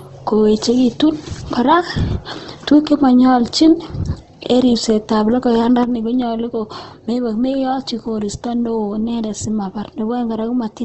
koechekitu. Kora, tuguk che manyolchin eng ripsetab logoiyandani konyolu komeyoti koristo neo inendet simabar, nebo aeng kora, komenakee